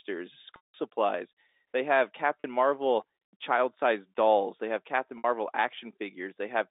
posters, school supplies. They have Captain Marvel child sized dolls. They have Captain Marvel action figures. They have